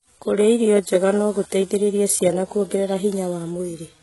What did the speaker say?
Kũrĩa irio njega no gũteithie ciana kuongerera hinya wa mwĩrĩ